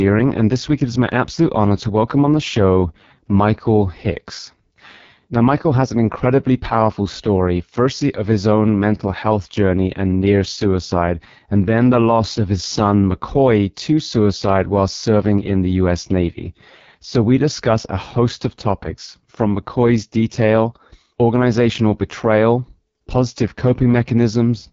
Geering, and this week it is my absolute honor to welcome on the show Michael Hicks. Now, Michael has an incredibly powerful story, firstly of his own mental health journey and near suicide, and then the loss of his son Macoy to suicide while serving in the US Navy. So we discuss a host of topics from Macoy's detail, organizational betrayal, positive coping mechanisms,